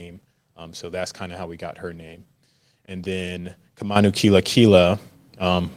Um, so that's kind of how we got her name. And then Kamanu Kila Kila. Um,